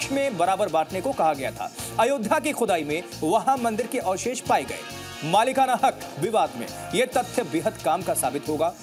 में बराबर बांटने को कहा गया था अयोध्या की खुदाई में वहां मंदिर के अवशेष पाए गए मालिकाना हक विवाद में यह तथ्य बेहद काम का साबित होगा